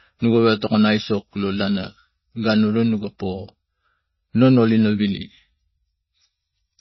no gewek a tokon aisok lo lana gun ura noga po nanol ina vili